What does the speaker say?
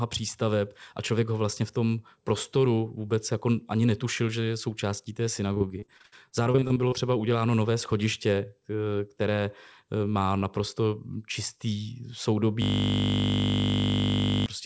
přístaveb a člověk ho vlastně v tom prostoru vůbec jako ani netušil, že je součástí té synagogy. Zároveň tam bylo třeba uděláno nové schodiště, eh, které eh, má naprosto čistý soudobý prostě